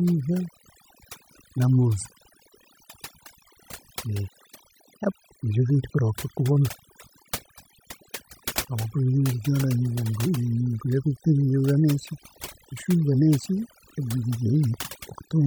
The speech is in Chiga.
n'eshwiga, n'amoozi. Nibyo bindikurahuka kubona. Ahabwokuba ebindi byona nimbibu biitu ebiriibwa n'enki eshwiga n'enki, ebyo bindi hiihi okutunga